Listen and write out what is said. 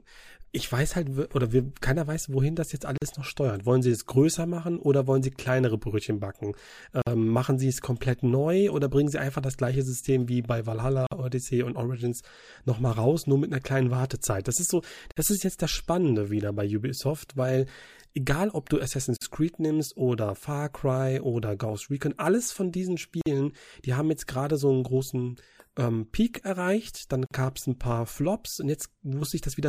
ich weiß halt, oder wir, keiner weiß, wohin das jetzt alles noch steuert. Wollen sie es größer machen oder wollen sie kleinere Brötchen backen? Ähm, machen sie es komplett neu oder bringen sie einfach das gleiche System wie bei Valhalla, Odyssey und Origins nochmal raus, nur mit einer kleinen Wartezeit? Das ist so, das ist jetzt das Spannende wieder bei Ubisoft, weil egal ob du Assassin's Creed nimmst oder Far Cry oder Ghost Recon, alles von diesen Spielen, die haben jetzt gerade so einen großen ähm, Peak erreicht, dann gab es ein paar Flops und jetzt muss ich das wieder